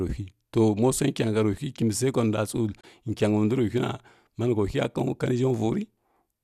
və hiuwi, to mo swai kian ha ral hiuwai kimbi səxon ndwa tsəo kiang nduro və səconna ma nə ha hiwiya ka nə ka mvo rə